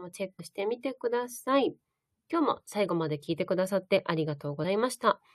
もチェックしてみてください。今日も最後まで聞いてくださってありがとうございました。